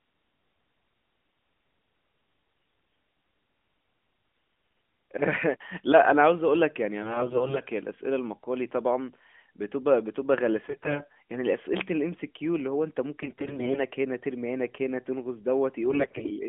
لا انا عاوز اقول لك يعني انا عاوز اقول لك الاسئله المقالي طبعا بتبقى بتبقى غلستها يعني اسئله الام سي كيو اللي هو انت ممكن ترمي عينك هنا ترمي عينك هنا تنغص دوت يقول لك الاجابه